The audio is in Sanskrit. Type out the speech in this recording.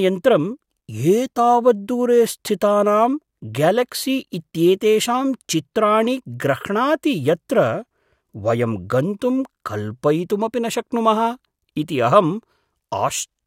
एतावत् दूरे स्थितानां गेलक्सी इत्येतेषां चित्राणि ग्रह्णाति यत्र वयं गन्तुं कल्पयितुमपि न शक्नुमः इति अहम्